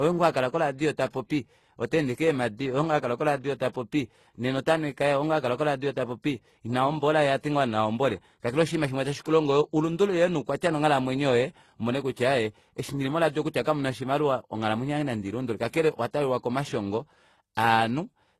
oye ngoo ou hakala ko radio tapopi otaende keemadi oyengoo ouhakala koradio tapopi nena otanhu ekaya oyengoo ouhakala koradio tapopi ina hombola yee otati ngoo ovanhu nava hombole kakele oshima yoo shimwe tashikulongo ulundulule yoo noukwatya wonghalamwenyo yoye umone kutya aaye eshi ndili moradio kutya kamuna oshimaliwa onghalamwenyo yange nandi lundulule kakele owataalelwa komashongo aanhu